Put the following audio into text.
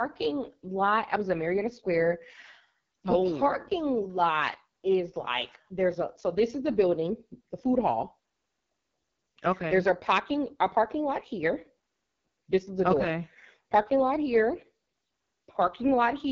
parking lot, I was in Marietta Square. The oh. parking lot is like there's a so this is the building, the food hall. Okay. There's a parking a parking lot here. This is the door. Okay. Parking lot here. Parking lot